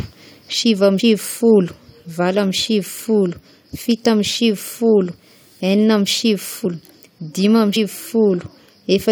sivy amby sivifolo, valo amby sivifolo, fito amby sivifolo, egnina amby sivy folo, dimy amby sivifolo, efatra